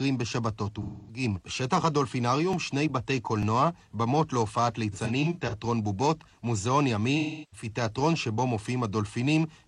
בשבתות ובחגים. בשטח הדולפינריום שני בתי קולנוע, במות להופעת ליצנים, תיאטרון בובות, מוזיאון ימי, אמפיתיאטרון שבו מופיעים הדולפינים,